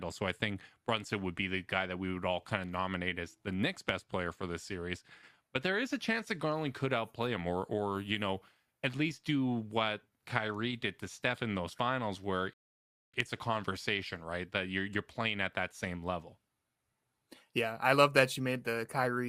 So I think Brunson would be the guy that we would all kind of nominate as the next best player for this series. But there is a chance that Garland could outplay him or or, you know, at least do what Kyrie did to Steph in those finals where it's a conversation, right? That you're you're playing at that same level. Yeah, I love that you made the Kyrie